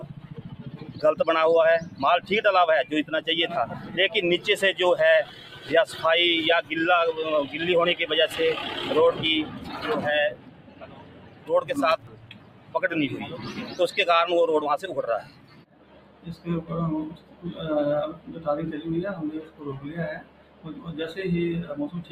गलत बना हुआ है माल ठीक डला हुआ है जो इतना चाहिए था लेकिन नीचे से जो है या सफाई या गिल्ला गिल्ली होने की वजह से रोड की जो है रोड के साथ पकड़ नहीं हुई तो उसके कारण वो रोड वहाँ से उखड़ रहा है इसके ऊपर जो टारिंग चली हुई है हमने उसको रोक लिया है और जैसे ही मौसम